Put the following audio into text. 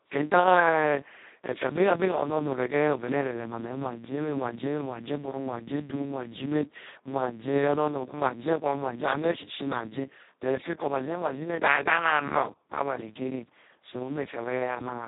Ke ntakehee efia gbegha gbegha onono urege ovene ererem ame nwa jee awe nwa jee awe nwa jee igbũrũ nwa jee edu nwa jee emat nwa jee onono nwa jee egwut nwa jee ana shishina uwa jee, but efiat ikobashi nwe ashini ne eadai daina ano abeareke den so mme efia we arumang